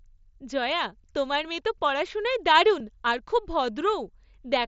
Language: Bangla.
জয়া, তোমার মেয়ে তো পড়াশোনায় দারুণ আর খুব ভদ্রও। দেখা